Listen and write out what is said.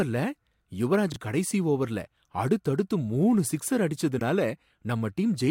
யுவராஜ் கடைசி ஓவர்ல அடுத்தடுத்து மூணு சிக்ஸர் அடிச்சதுனால நம்ம டீம்